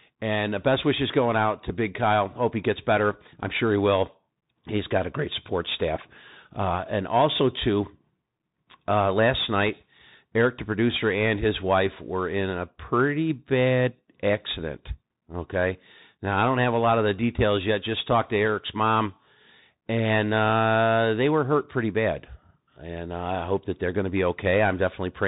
and best wishes going out to Big Kyle. Hope he gets better. I'm sure he will. He's got a great support staff, uh, and also too. Uh, last night, Erik, the producer, and his wife were in a pretty bad accident. Okay. Now, I don't have a lot of the details yet. Just talked to Erik's mom, and uh, they were hurt pretty bad. And uh, I hope that they're going to be okay. I'm definitely praying